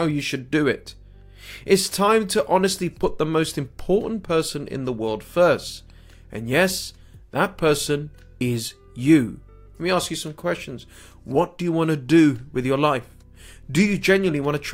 you should do it. It's time to honestly put the most important person in the world first. And yes, that person is you. Let me ask you some questions. What do you want to do with your life? Do you genuinely want to